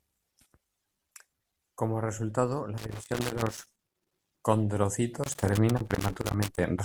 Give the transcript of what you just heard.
Como resultado la división de los condrocitos termina prematuramente,